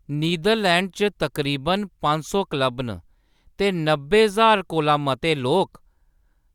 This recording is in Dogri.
नीदरलैंड च तकरीबन पंज सौ क्लब न ते नब्बे ज्हार कोला मते लोक